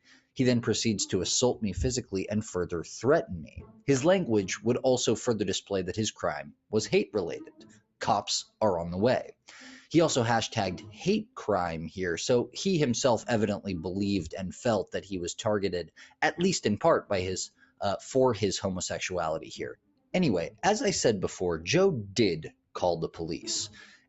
He then proceeds to assault me physically and further threaten me. His language would also further display that his crime was hate related. Cops are on the way. He also hashtagged hate crime here, so he himself evidently believed and felt that he was targeted, at least in part, by his uh, for his homosexuality here. Anyway, as I said before, Joe did call the police.